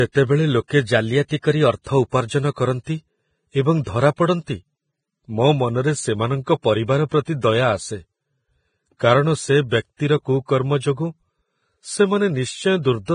ଯେତେବେଳେ ଲୋକେ ଜାଲିଆତି କରି ଅର୍ଥ ଉପାର୍ଜନ କରନ୍ତି ଏବଂ ଧରାପଡ଼ନ୍ତି, ମୋ ମନରେ ସେମାନଙ୍କ ପରିବାର ପ୍ରତି ଦୟା ଆସେ, କାରଣ ସେ ବ୍ୟକ୍ତିର କୁକର୍ମ ଯୋଗୁଁ ସେମାନେ ନିଶ୍ଚୟ ଦୁର୍ଦ୍ଦଶା